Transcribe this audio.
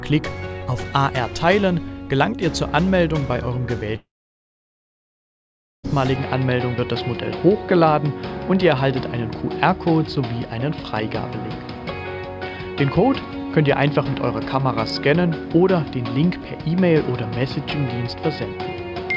Klick auf AR Teilen gelangt ihr zur Anmeldung bei eurem gewählten erstmaligen Anmeldung wird das Modell hochgeladen und ihr erhaltet einen QR-Code sowie einen Freigabelink. Den Code könnt ihr einfach mit eurer Kamera scannen oder den Link per E-Mail oder Messaging-Dienst versenden.